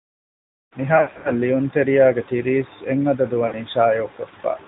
މިހާތަނަށް ލިޔުންތެރިޔާ ގެ ތިރީސް އެއް އަދަދު ވަނީ ޝާއިޢުކޮށްފަ